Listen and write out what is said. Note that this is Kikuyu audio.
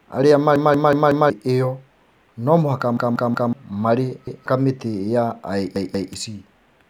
arĩa marĩ a kamĩtĩ ĩyo no mũhaka makorwo marĩ na kamĩtĩ ya IEBC,